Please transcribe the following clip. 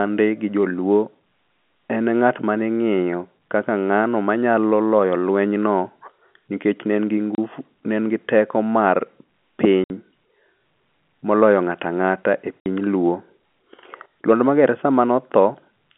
Nandi gi jo Luo en e ngat maning'iyo kaka ng'ano manyalo loyo lweny no nikech ne en gi teko mar piny moloyo ng'ato ang'ata e piny luo. Lwanda Magere sama ne otho,